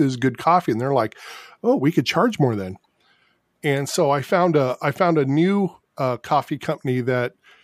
is good coffee," and they're like, "Oh, we could charge more then." And so I found a I found a new uh, coffee company that